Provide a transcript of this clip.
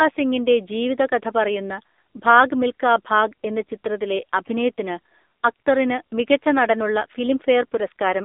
സിങിന്റെ ജീവിതകഥ പറയുന്ന ഭാഗ് മിൽഖാ ഭാഗ് എന്ന ചിത്രത്തിലെ അഭിനയത്തിന് അക്തറിന് മികച്ച നടനുള്ള ഫിലിംഫെയർ പുരസ്കാരം